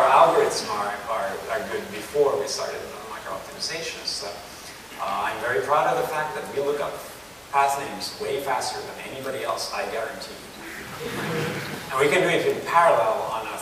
algorithms are, are, are good before we started on micro-optimization. So uh, I'm very proud of the fact that we look up path names way faster than anybody else, I guarantee you. And we can do it in parallel on a